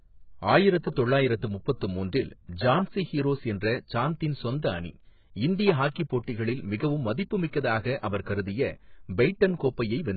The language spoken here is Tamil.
ஆயிரத்து தொள்ளாயிரத்து முப்பத்து மூன்றில், ஜான்சி ஹீரோஸ் என்ற சாந்தின் சொந்த அணி, இந்திய ஹாக்கி போட்டிகளில் மிகவும் மதிப்புமிக்கதாக அவர் கருதிய பெய்ட்டன் கோப்பையை